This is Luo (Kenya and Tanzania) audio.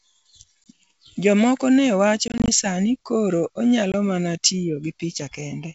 Jomoko ne wacho ni sani koro onyalo mana tiyo gi pi kende.